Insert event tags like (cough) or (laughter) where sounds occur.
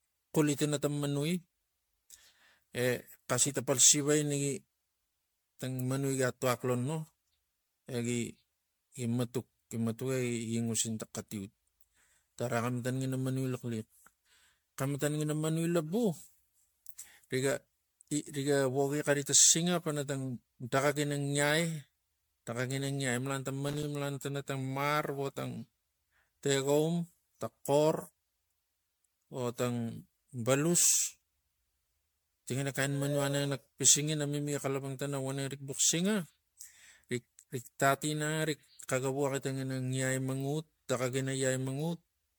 xulutina tang manuie xasi tapal siva inagi tang manui gi tuak lo no egi gi matuk gi matuk egi ingusini tang xatiut tara xamatan manui laxliax xamatan mana manui labu rig riga woki nois xaritang singa pana tang daxak ina ngiai saxaina ngiai malan tana manui malanatana tang mar ro tang tegaum ta kor tang balus tangina kain nois manuangeng nak pising hesitaion nami miga xalapangtana voneng rikbuk singa (hesitation) rik- rik tat ginang ngiai mangut